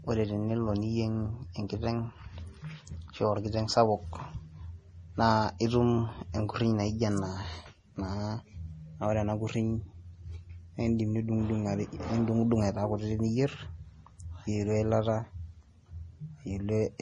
tenelo niyieng enkiteng ashu orkiteng sapuk naa etum enkuriny naijio ena naa ore ena kuriny naa edim nidungudung niyieru